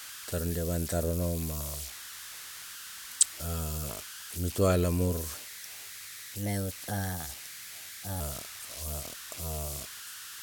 tar dia vantar onno. Ma a mitua lamur me ut a a a